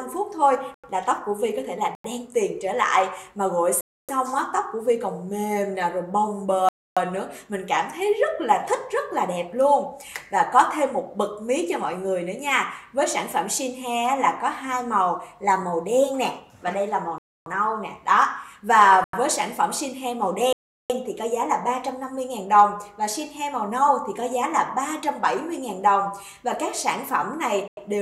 phút thôi là tóc của Vi có thể là đen tiền trở lại mà gội xong á tóc của Vi còn mềm nè rồi bồng bềnh nữa mình cảm thấy rất là thích rất là đẹp luôn và có thêm một bậc mí cho mọi người nữa nha với sản phẩm Shinha là có hai màu là màu đen nè và đây là màu nâu nè đó và với sản phẩm xin he màu đen thì có giá là 350.000 đồng và xin he màu nâu thì có giá là 370.000 đồng và các sản phẩm này đều